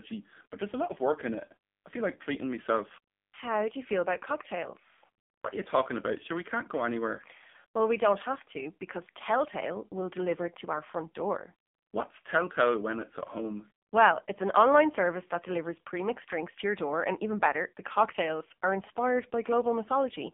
but there's a lot of work in it. I feel like treating myself. How do you feel about cocktails? What are you talking about? Sure, we can't go anywhere. Well, we don't have to because Telltale will deliver it to our front door. What's Telltale when it's at home? Well, it's an online service that delivers premixed drinks to your door, and even better, the cocktails are inspired by global mythology